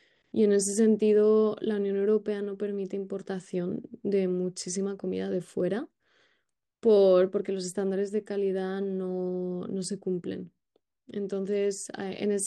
Y en ese sentido, la Unión Europea no permite importación de muchísima comida de fuera por, porque los estándares de calidad no, no se cumplen. Entonces, eh, en ese